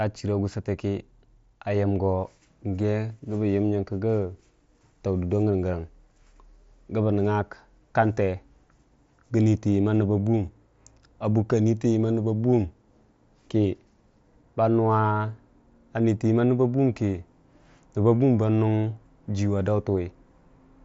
duya gusətəkə a yəm gi gəbə nəngnga kante gəbə nutən yəm a nəbbba buum a buk ka nutən yəmma nəbba buum kə nəbba buum ba nung jəya dautum,